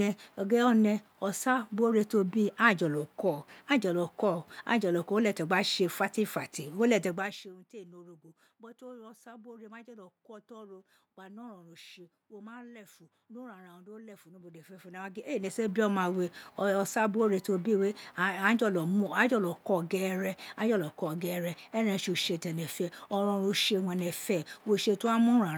gbe one osa bin ore ti o bi aghan ee folo ko, owun re tse ti o gba tse owun re leghe ti won gba tse urun ti ee ne origbo but osa bin ore ma folo ko oton re gba ne oronron utse wo ma lefun di wanran ro do lefun ni ubo dede ene wa gin ee nesin re bi oma we osa bin ore ti o bi we aghan jolo mu aghan jolo ko ghere, aghan jolo ko ghere, eren re tse utse tene fe, oronron utse wun ene fe, utse ti owa mu uranran